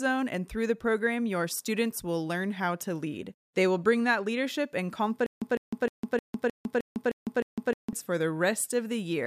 zone, and through the program, your students will learn how to lead. They will bring that leadership and confidence for the rest of the year.